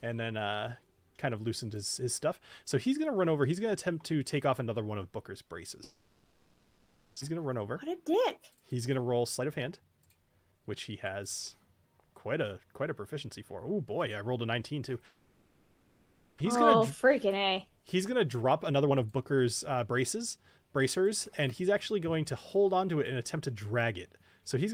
and then uh, kind of loosened his, his stuff. So he's gonna run over. He's gonna attempt to take off another one of Booker's braces. he's gonna run over. What a dick! He's gonna roll sleight of hand, which he has quite a quite a proficiency for. Oh boy, I rolled a 19 too. he's oh, gonna oh freaking a. He's gonna drop another one of Booker's uh, braces bracers, and he's actually going to hold onto it and attempt to drag it. So he's